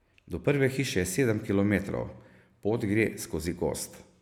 Do prve hiše je sedem kilometrov, pot gre skozi gozd.